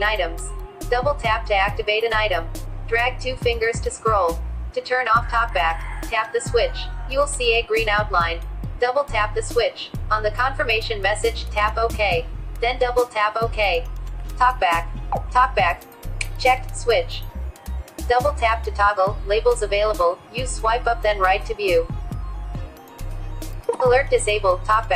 items. Double tap to activate an item. Drag two fingers to scroll. To turn off TalkBack, tap the switch. You'll see a green outline. Double tap the switch. On the confirmation message, tap OK. Then double tap OK. Talkback. back. back. Checked switch. Double tap to toggle, labels available, use swipe up then right to view. Alert disable, TalkBack.